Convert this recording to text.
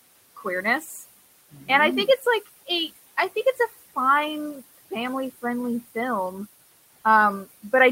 queerness. Mm. And I think mm. it's like a I think it's a fine family-friendly film. Um, but I